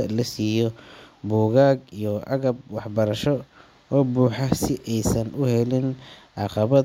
la siiyo buugaag iyo agab waxbarasho oo buuxa si aysan u helin caqabad